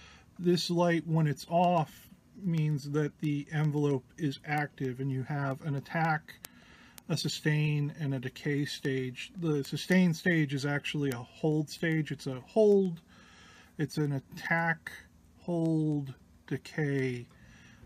This light, when it's off, means that the envelope is active and you have an attack, a sustain, and a decay stage. The sustain stage is actually a hold stage. It's a hold, it's an attack, hold, decay